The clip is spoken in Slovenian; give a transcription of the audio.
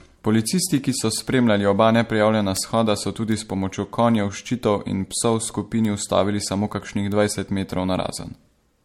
Policisti, ki so spremljali oba neprijavljena shoda, so tudi s pomočjo konjev, ščitov in psov skupini ustavili samo kakšnih dvajset metrov narazen.